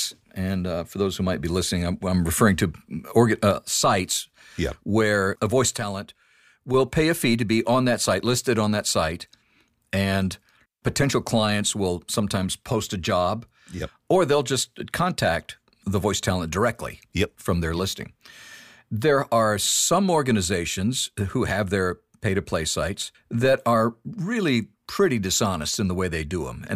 and uh, for those who might be listening, I'm, I'm referring to orga- uh, sites where a voice talent will pay a fee to be on that site, listed on that site, and potential clients will sometimes post a job, yep. or they'll just contact the voice talent directly yep. from their listing. There are some organizations who have their pay to play sites that are really pretty dishonest in the way they do them, and